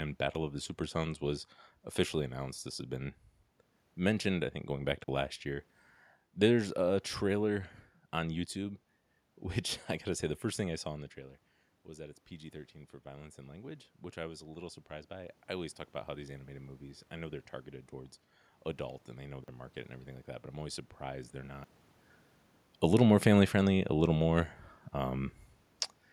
Battle of the Super Sons was officially announced. This has been mentioned, I think, going back to last year. There's a trailer on YouTube, which I gotta say, the first thing I saw in the trailer was that it's PG 13 for violence and language, which I was a little surprised by. I always talk about how these animated movies, I know they're targeted towards adult and they know their market and everything like that, but I'm always surprised they're not a little more family friendly, a little more um,